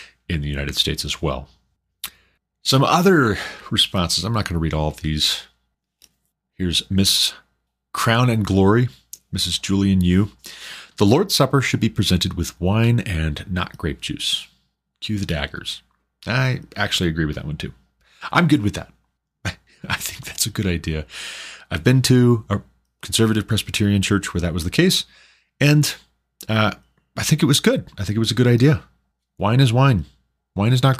in the United States as well. Some other responses, I'm not going to read all of these. Here's Miss Crown and Glory, Mrs. Julian Yu. The Lord's Supper should be presented with wine and not grape juice. Cue the daggers. I actually agree with that one too. I'm good with that. I think that's a good idea. I've been to a conservative Presbyterian church where that was the case, and uh, I think it was good. I think it was a good idea. Wine is wine. Wine is not